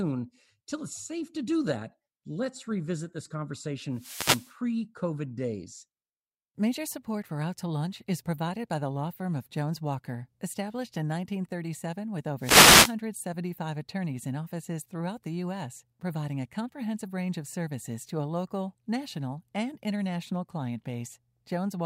soon. Till it's safe to do that, let's revisit this conversation from pre COVID days. Major support for Out to Lunch is provided by the law firm of Jones Walker, established in 1937 with over 375 attorneys in offices throughout the U.S., providing a comprehensive range of services to a local, national, and international client base.